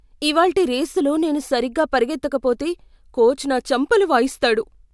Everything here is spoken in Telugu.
ఇవాల్టి రేసులో నేను సరిగ్గా పరిగెత్తకపోతే కోచ్ నా చెంపలు వాయిస్తాడు.